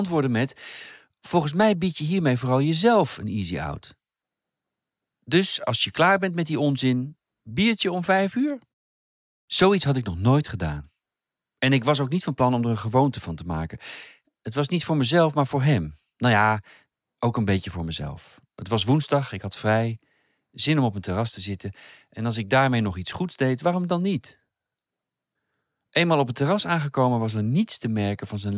antwoordde met: Volgens mij bied je hiermee vooral jezelf een easy out. Dus als je klaar bent met die onzin, biertje om vijf uur? Zoiets had ik nog nooit gedaan. En ik was ook niet van plan om er een gewoonte van te maken. Het was niet voor mezelf, maar voor hem. Nou ja, ook een beetje voor mezelf. Het was woensdag, ik had vrij, zin om op een terras te zitten. En als ik daarmee nog iets goeds deed, waarom dan niet? Eenmaal op het terras aangekomen was er niets te merken van zijn